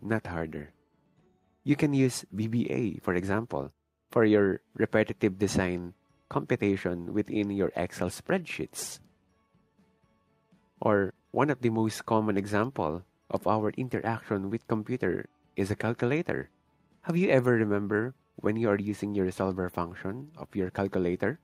not harder. You can use VBA, for example, for your repetitive design computation within your Excel spreadsheets. Or one of the most common example of our interaction with computer is a calculator. Have you ever remember when you are using your solver function of your calculator?